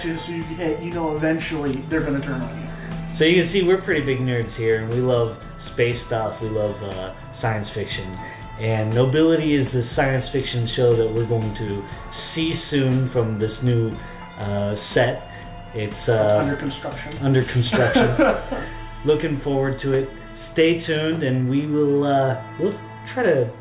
you get, you know eventually they're going to turn on you. So you can see we're pretty big nerds here, and we love space stuff. We love uh, science fiction, and Nobility is the science fiction show that we're going to see soon from this new uh, set. It's, uh, it's under construction. Under construction. Looking forward to it stay tuned, and we will uh, we'll try to